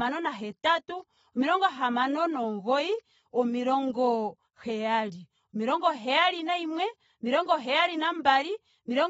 na hetatu. omilongo hamano nomugoyi. omilongo heyali. omilongo heyali nayimwe. omilongo heyali nambali. omilongo